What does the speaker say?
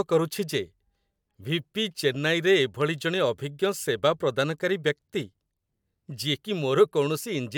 କରୁଛି ଯେ ଭି.ପି. ଚେନ୍ନାଇରେ ଏଭଳି ଜଣେ ଅଭିଜ୍ଞ ସେବା ପ୍ରଦାନକାରୀ ବ୍ୟକ୍ତି, ଯିଏକି ମୋର କୌଣସି ଇଞ୍ଜିନ୍